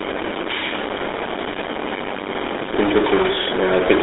so ya I have to be at Ang-Mo-Kio by five thirty